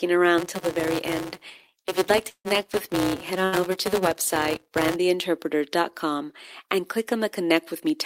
around till the very end. If you'd like to connect with me, head on over to the website, brandtheinterpreter.com, and click on the Connect with Me